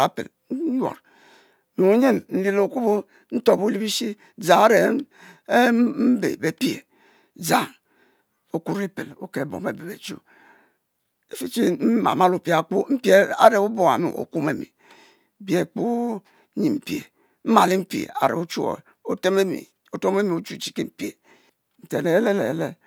orapel nyuon mi wunyim nri le okubo ntuobue le bishi dzang a're mbe be-pie, dzang okuon lipel oka bom abe be-chu, e-fe che mma- mal ofie kpoo, mpie a're obe owami okuom emi, bie kpoo nyi mpie, mmal mpie a're ochuwue otuom emi ochu che ki mpie, nten le-he-le le-he-le